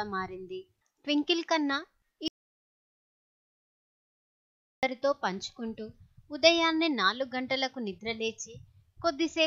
మారింది ట్వింకిల్ కన్నా అందరితో పంచుకుంటూ ఉదయాన్నే నాలుగు గంటలకు నిద్రలేచి కొద్దిసేపు